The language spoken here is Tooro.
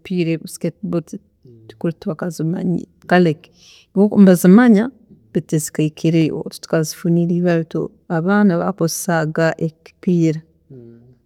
tibakazimanyire, kare bo nibazimanya baitu tizikahikireyo, titukazifunire, baitu abaana ba’akozesaaga ebipiira,